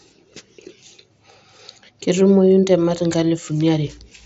ketumoyu intemat enkalifu are.